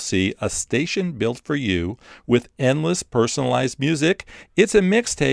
see a station built for you with endless personalized music. It's a mixtape,